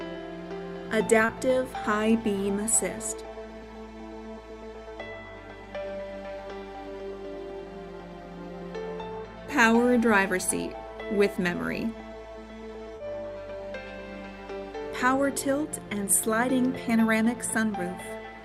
Adaptive High Beam Assist. Power driver seat with memory. Power tilt and sliding panoramic sunroof.